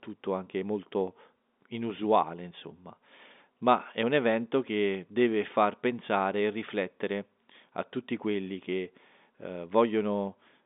anche molto inusuale, insomma. Ma è un evento che deve far pensare e riflettere a tutti quelli che eh, vogliono